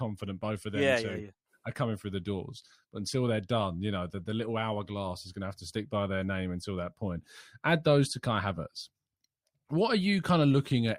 confident both of them yeah, yeah, yeah. are coming through the doors. But until they're done, you know, the, the little hourglass is going to have to stick by their name until that point. Add those to Kai Havertz. What are you kind of looking at